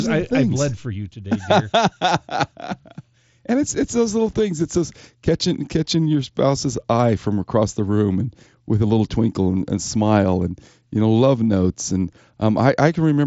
I, "I bled for you today, dear." and it's it's those little things. It's those catching catching your spouse's eye from across the room and with a little twinkle and, and smile and you know love notes and um, I I can